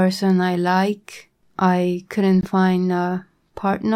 person I like, I couldn't find a partner,